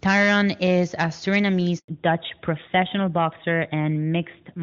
Tyrone is a Surinamese Dutch professional boxer and mixed